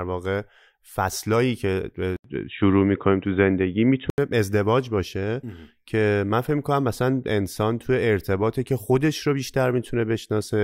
واقع فصلایی که شروع میکنیم تو زندگی میتونه ازدواج باشه که من فکر میکنم مثلا انسان تو ارتباطه که خودش رو بیشتر میتونه بشناسه